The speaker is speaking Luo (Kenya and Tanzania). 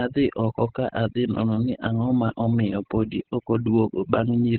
adhi oko ka adhi nono ni ang'o ma omiyo podi ok oduogo bang'